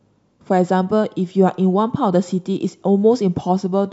for example if you are in one part of the city it's almost impossible to